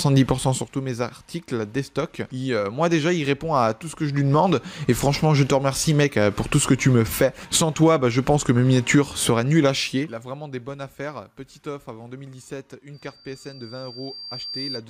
70% sur tous mes articles des stocks. Euh, moi déjà, il répond à tout ce que je lui demande. Et franchement, je te remercie mec euh, pour tout ce que tu me fais. Sans toi, bah, je pense que mes miniatures seraient nulles à chier. Il a vraiment des bonnes affaires. Petite offre avant 2017, une carte PSN de 20 euros achetée, la